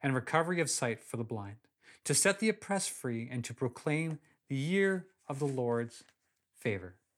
and recovery of sight for the blind, to set the oppressed free, and to proclaim the year of the Lord's favor.